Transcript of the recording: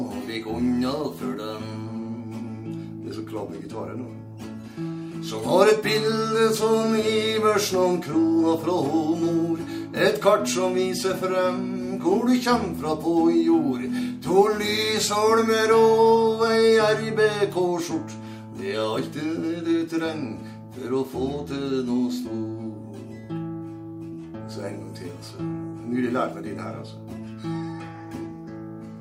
vik unna for dem. Det er så klart med gitarer nå. Som har et bilde som givers noen kroner fra mor. Et kart som viser frem hvor du kjem fra på jord. To lysholmer og ei RBK-skjort. Det er alt det du trenger for å få til noe stort. Så en gang til. Så. Nylig lært meg de her, altså.